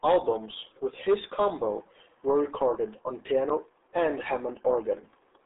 Albums with his combo were recorded on piano and Hammond organ.